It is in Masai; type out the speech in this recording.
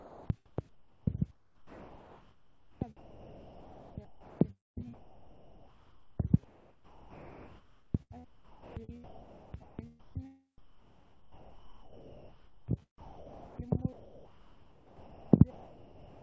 naa kitobirari oleng amu ore tenakata teniminyia entoki pookin nemelazima nai piilo endarasa mikisumi mee lasima piingoru olamwalimui likintodol